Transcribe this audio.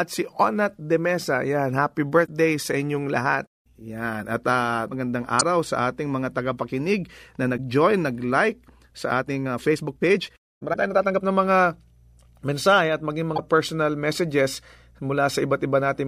at si Onat De Mesa. Yan, happy birthday sa inyong lahat. Yan, at uh, magandang araw sa ating mga tagapakinig na nag-join, nag-like sa ating uh, Facebook page. Marami tayong natatanggap ng mga mensahe at maging mga personal messages mula sa iba't iba nating